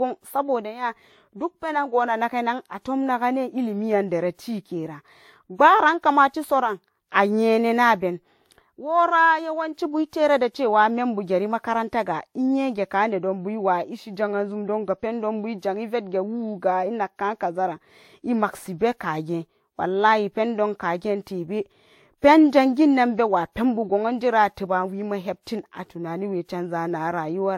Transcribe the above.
gon saboda nya duk penarigona nagenan atom nagene ilimiyan deretikeyan gbaran kamatisoran ayenenaben wora yawanchibu tebede cewa membu geri makarantaga iyagaka nedonbu iwa ishi jangaren jum donga pendonbu wejan ivedge woga inag kazaran imagsi bekage, wallahi pendon kage tebe penjanginan bewa penbo gowangeran atoba atunaniwe canja na rayuwaran.